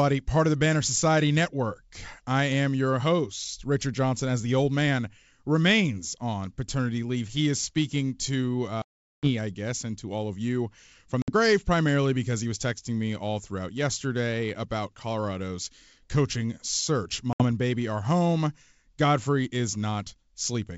part of the Banner Society Network. I am your host, Richard Johnson, as the old man remains on paternity leave. He is speaking to uh, I guess, and to all of you from grave, primarily because he was texting me all throughout yesterday about Colorado's coaching search. Mom and baby are home. Godfrey is not sleeping.